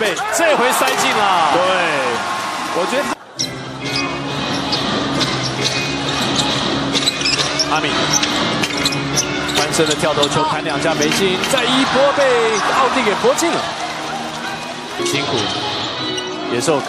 贝，这回塞进了。对，我觉得阿敏真的跳投球弹两下没进，再一波被奥地给拨进，辛苦野兽，赶